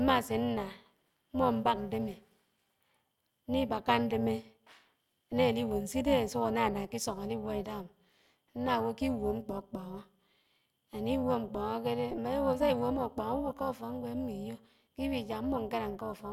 mmàsé m̃á, mmò mbák ñdémé, ñniki bàká ndémé, ènáliwò n̄sidè àsù ànáná k'isóñ àligwó ìdáhàm, ñnáwó k'iwùó àñkpóñó and íwùó àkpóñókèdè, mmà èwó sà ígwó ámó ùkpóñó ùwũkà ùkókñgwéd? ámmó íyó kiwijàk mmóñkárá ñkà